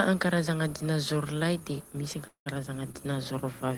ankarazagna dinazôrô lay de misy ankarazagna dinazôrô vavy.